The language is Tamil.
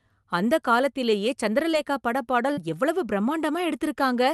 அந்தக் காலத்திலேயே சந்திரலேகா பட பாடல் எவ்வளவு பிரம்மாண்டமா எடுத்து இருக்காங்க